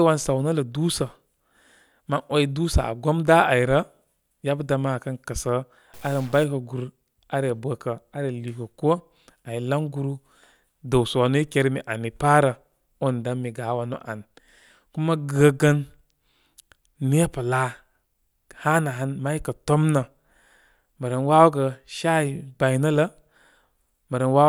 wan saw nə lə dūsə mə 'way dūsə' aa gom da a'yrə yabə dama akən kəsə. Aren baykə gūr are bə kə' are liikə' koo. Ay laŋguru dəw sə wanu i kergi mi ani pa' rə on dan mi ga' wanu an. Kuma gəgən nepa laa kə hanə nan may kə' tomnə. Mə nen wawogə shayi baynələ, məren